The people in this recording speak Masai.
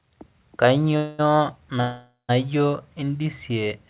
kanyio naijo indisie